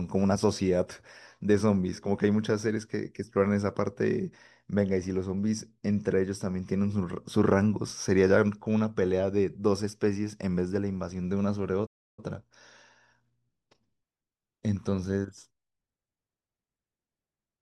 como una sociedad de zombies. Como que hay muchas series que, que exploran esa parte de, venga, y si los zombies entre ellos también tienen sus r- sus rangos, sería ya como una pelea de dos especies en vez de la invasión de una sobre otra. Entonces,